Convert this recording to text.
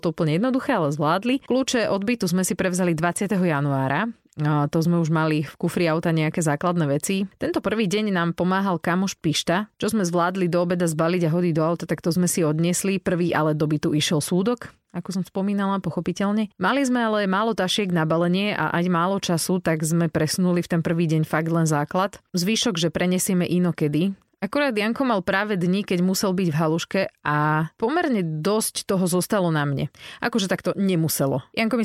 to úplne jednoduché, ale zvládli. Kľúče odbytu sme si prevzali 20. januára. To sme už mali v kufri auta nejaké základné veci. Tento prvý deň nám pomáhal kamoš Pišta. Čo sme zvládli do obeda zbaliť a hodiť do auta, tak to sme si odnesli. Prvý ale do bytu išiel súdok, ako som spomínala, pochopiteľne. Mali sme ale málo tašiek na balenie a aj málo času, tak sme presunuli v ten prvý deň fakt len základ. Zvyšok, že prenesieme inokedy, Akorát Janko mal práve dni, keď musel byť v haluške a pomerne dosť toho zostalo na mne. Akože takto nemuselo. Janko mi